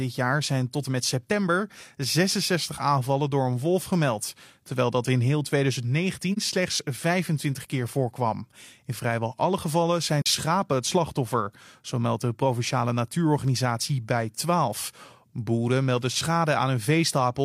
Dit jaar zijn tot en met september 66 aanvallen door een wolf gemeld, terwijl dat in heel 2019 slechts 25 keer voorkwam. In vrijwel alle gevallen zijn schapen het slachtoffer, zo meldt de provinciale natuurorganisatie bij 12. Boeren melden schade aan een veestapel